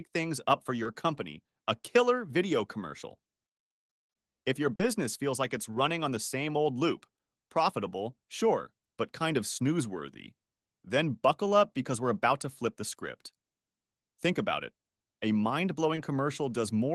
things up for your company a killer video commercial. If your business feels like it's running on the same old loop, profitable, sure, but kind of snoozeworthy, then buckle up because we're about to flip the script. Think about it. A mind blowing commercial does more